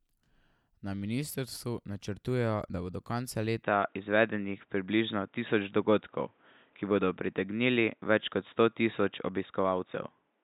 Na ministrstvu načrtujejo, da bo do konca leta izvedenih približno tisoč dogodkov, ki bodo pritegnili več kot sto tisoč obiskovalcev.